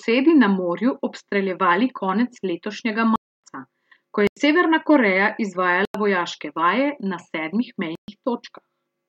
sosedi na morju obstreljevali konec letošnjega marca, ko Severna Koreja izvajala vojaške vaje na sedmih mejnih točkah.